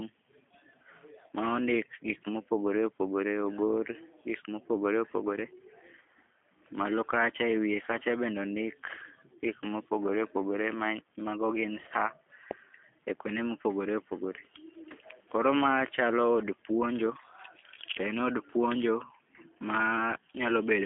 ma ondik gik ma opogore opogore ogor gik ma opogore opogore, malo kacha e wiye kacha bende ondik gik ma opogore opogore mago gin saa e kuonde ma opogore opogore koro ma chalo od puonjo to en od puonjo ma nyalobedo